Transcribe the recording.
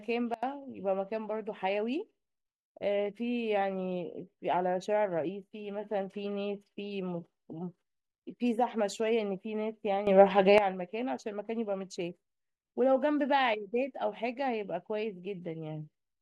بقى يبقى مكان برضو حيوي آه، في يعني في على شارع الرئيس في مثلا في ناس في م... م- في زحمة شوية إن في ناس يعني رايحة جاية على المكان عشان المكان يبقى متشاف ولو جنب بقى عيادات أو حاجة هيبقى كويس جدا يعني